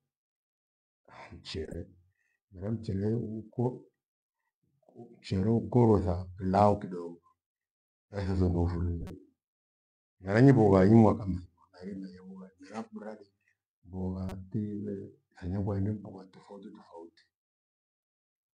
ni mchere, mera mchere uko- mchere ukorotha pilau kidogo ethi thundu nifurie. Mera ingi vaimwa mwaka mthima, nainengwa mera kumrathi mbogha thile, thinya kwaendi mboga tofauti tofauti.